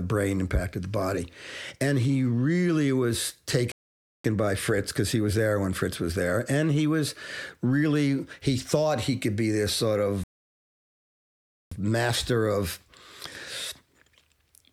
brain impacted the body. And he really was taken by Fritz because he was there when Fritz was there. And he was really, he thought he could be this sort of master of